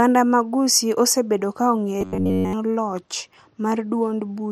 Oganda ma Gusii osebedo ka ong’ere ni neno loch mar duond